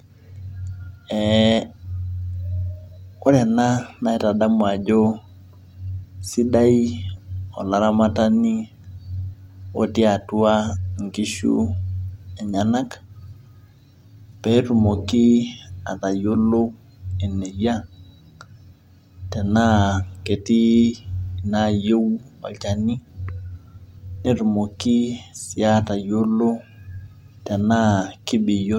ee ore ena naitadamu ajo sidai olaramatani otiu atua nkishu enyenak petumoki atayiolo eneyia tana ketii nayieu olchani netumoki si atayiolo tana kebiot